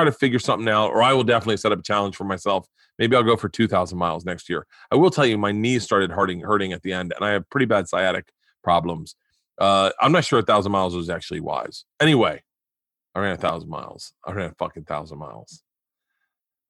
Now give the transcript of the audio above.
to figure something out, or I will definitely set up a challenge for myself. Maybe I'll go for two thousand miles next year. I will tell you, my knees started hurting, hurting at the end, and I have pretty bad sciatic problems. Uh, I'm not sure a thousand miles was actually wise. Anyway, I ran a thousand miles. I ran a fucking thousand miles.